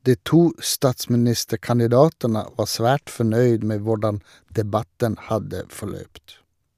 De to statsministerkandidatene var svært fornøyd med hvordan debatten hadde forløpt.